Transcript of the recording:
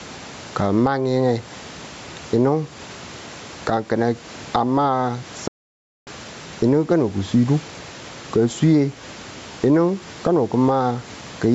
ka a ma ngyinge yinu ka ki̱n a ma yinu kanu ki swidu ka a swi ye yinu kano ki̱